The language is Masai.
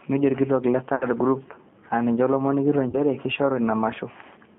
Nejo olkitok le starndard group aa ninye olomoni kitok nchere kishoru ena masho